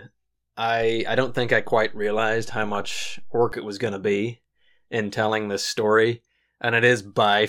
I I don't think I quite realized how much work it was going to be in telling this story, and it is by